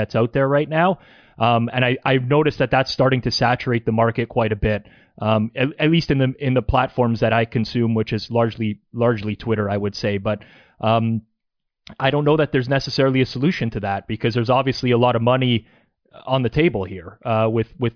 that's out there right now. Um, and I, I've noticed that that's starting to saturate the market quite a bit. Um, at, at, least in the in the platforms that I consume, which is largely largely Twitter, I would say. But um, I don't know that there's necessarily a solution to that because there's obviously a lot of money uh, on the table here uh, with with